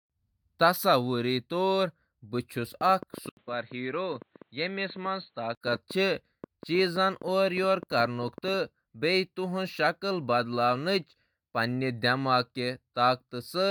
یہٕ کٔرِو تصویر: بہٕ چُھس ٹیلی کائنیسس ہنٛد غیر معمولی طاقتن تہٕ پننہٕ مرضی سۭتۍ پنن شکل تبدیل کرنچ صلٲحیت استعمال